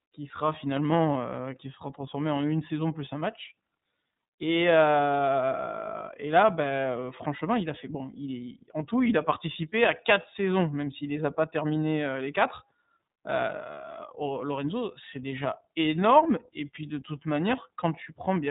qui sera finalement qui sera transformé en une saison plus un match. Et, et là, ben, franchement, il a fait bon. Il, en tout, il a participé à quatre saisons, même s'il les a pas terminées les quatre. Euh, Lorenzo, c'est déjà énorme. Et puis de toute manière, quand tu prends